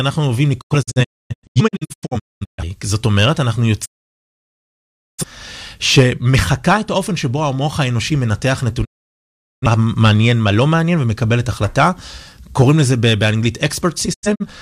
אנחנו אוהבים לקרוא לזה Human Informed AI. זאת אומרת, אנחנו יוצרים שמחקה את האופן שבו המוח האנושי מנתח נתונים, מה מעניין, מה לא מעניין, ומקבל את החלטה קוראים לזה באנגלית expert system,